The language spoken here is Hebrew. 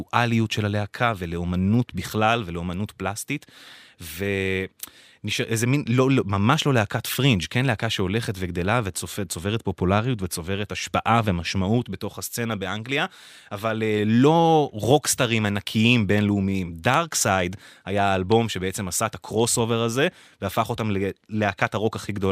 לויזואליות של הלהקה ולאומנות בכלל ולאומנות פלסטית. ו... נשאר, איזה מין, לא, לא, ממש לא להקת פרינג', כן להקה שהולכת וגדלה וצוברת פופולריות וצוברת השפעה ומשמעות בתוך הסצנה באנגליה, אבל אה, לא רוקסטרים ענקיים בינלאומיים. דארק סייד היה האלבום שבעצם עשה את הקרוס אובר הזה, והפך אותם ללהקת הרוק הכי גדולה